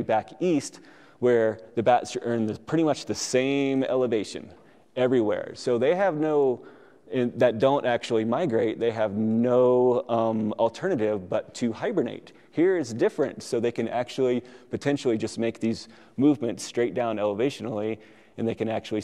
back east, where the bats are in pretty much the same elevation everywhere. So, they have no, in, that don't actually migrate, they have no um, alternative but to hibernate. Here it's different, so they can actually potentially just make these movements straight down elevationally and they can actually